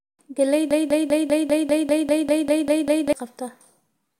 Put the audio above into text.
Galleydu qabta.